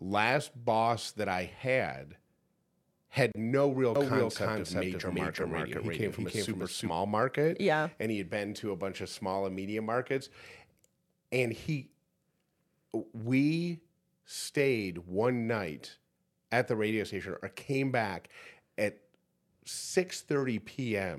last boss that I had had no real concept of major market radio. He came from a super small market. Yeah. And he had been to a bunch of small and medium markets. And he, we stayed one night at the radio station or came back at 6:30 p.m.